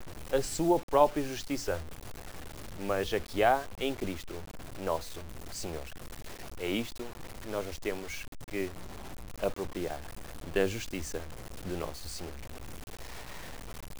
a sua própria justiça, mas a que há em Cristo, nosso Senhor. É isto que nós nos temos que apropriar da justiça do nosso Senhor.